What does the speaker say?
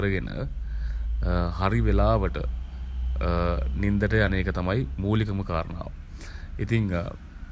කරගෙන හරි වෙලාවට නින්දට යන එක තමයි මූලිකම කාරණාව. ඉතින් ඇත්තටම